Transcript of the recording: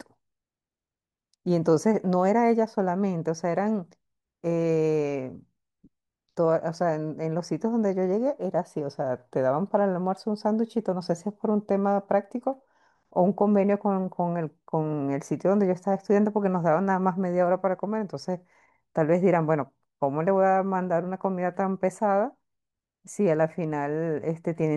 Y entonces no era ella solamente, o sea, eran, eh, toda- o sea, en, en los sitios donde yo llegué era así, o sea, te daban para el almuerzo un sándwichito, no sé si es por un tema práctico o un convenio con, con el, con el sitio donde yo estaba estudiando porque nos daban nada más media hora para comer, entonces tal vez dirán, bueno, ¿cómo le voy a mandar una comida tan pesada si a la final este, tienen